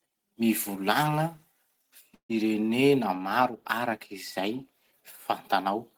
Mivolagna firenena maro araky zay fantanao.